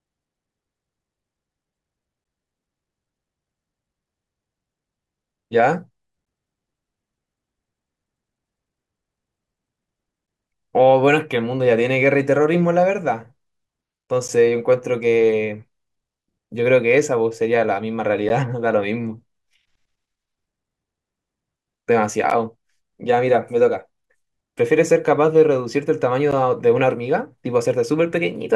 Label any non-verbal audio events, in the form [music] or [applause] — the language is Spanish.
¿Ya? O bueno, es que el mundo ya tiene guerra y terrorismo, la verdad. Entonces yo encuentro que, yo creo que esa pues, sería la misma realidad, [laughs] da lo mismo. Demasiado. Ya, mira, me toca. ¿Prefieres ser capaz de reducirte el tamaño de de una hormiga, tipo hacerte súper pequeñito